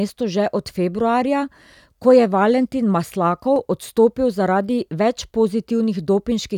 mestu že od februarja, ko je Valentin Maslakov odstopil zaradi več pozitivnih dopinških